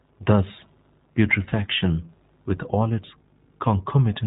Thus, putrefaction with all its concomitant